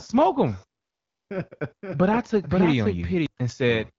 smoke them. but I took pity on you and said,